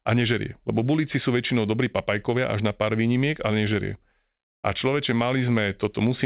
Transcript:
a nežerie. Lebo bulici sú väčšinou dobrí papajkovia až na pár výnimiek, ale nežerie. A človeče, mali sme, toto musím